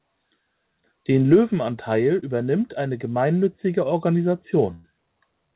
Den Löwenanteil übernimmt eine gemeinnützige Organisation.